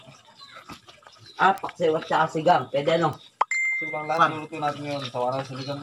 Ah, paksi at sa sigang. Pwede ano? Sigang lahat niluto natin yun. Tawaran sa sigang